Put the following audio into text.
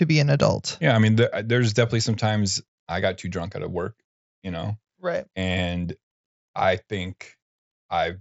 be an adult. Yeah, I mean, there, uh, there's definitely sometimes I got too drunk out of work, you know? Right. And I think I've